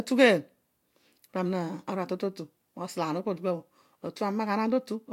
atugheel paami narol totu mosalaam opobho atu amaghanan totu